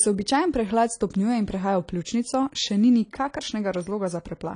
se običajen prehlad stopnjuje in prehaja v pljučnico, še ni nikakršnega razloga za preplah.